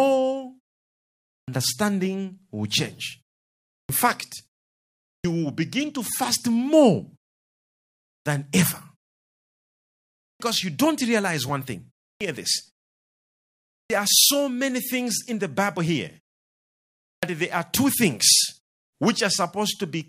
whole understanding will change. In fact, you will begin to fast more than ever. Because you don't realize one thing. Hear this. There are so many things in the Bible here, but there are two things which are supposed to be